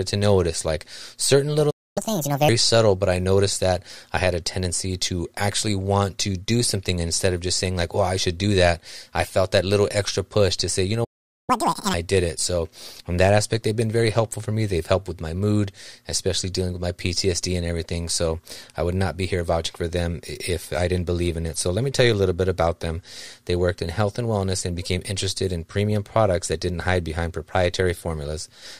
to notice like certain little things you know very subtle but i noticed that i had a tendency to actually want to do something instead of just saying like oh i should do that i felt that little extra push to say you know what do it and i did it so on that aspect they've been very helpful for me they've helped with my mood especially dealing with my ptsd and everything. So I would not be here vouching for them if I didn't believe in it. So let me tell you a little bit about them. They worked in health and wellness and became interested in premium products that didn't hide behind proprietary formulas.